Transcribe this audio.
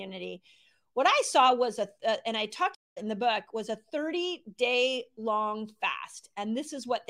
community what I saw was a, a and I talked it in the book, was a 30 day long fast. And this is what